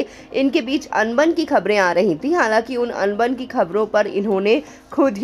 इनके बीच अनबन की खबरें आ रही थी हालांकि उन अनबन की खबरों पर इन्होंने खुद